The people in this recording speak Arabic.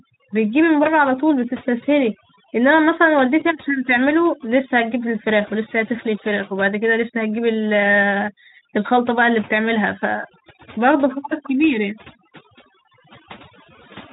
بتجيبي من بره على طول بتستسهلي انما مثلا والدتي عشان تعمله لسه هتجيب الفراخ ولسه هتخلي الفراخ وبعد كده لسه هتجيب ال- آه، الخلطة بقى اللي بتعملها ف برضه حوار كبير يعني